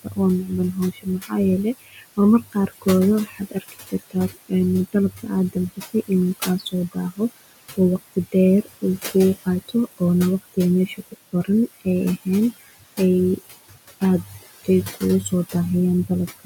kartaa nacban howshan waxaa yeele waxaa dici kartaa inuu kugu soo daaho, mararka